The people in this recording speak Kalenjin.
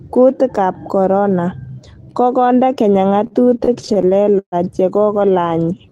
Kutiik ab korona: Kokonde Kenya ng'atutik che lelaach ye kolaany